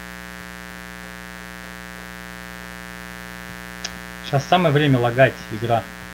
Сейчас самое время лагать, игра.